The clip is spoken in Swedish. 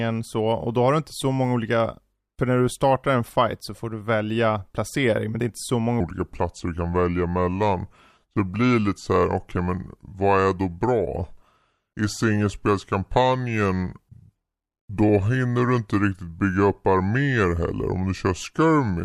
så, och då har du inte så många olika för när du startar en fight så får du välja placering, men det är inte så många olika platser du kan välja mellan. Så det blir lite så här, okej okay, men vad är då bra? I singelspelskampanjen, då hinner du inte riktigt bygga upp arméer heller. Om du kör skirmish,